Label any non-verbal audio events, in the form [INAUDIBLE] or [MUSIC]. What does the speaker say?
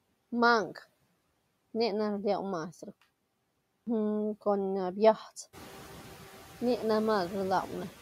mang nic nac rdau mas [NOISE] ru [HESITATION] cona biats nic nac mas ru rduane.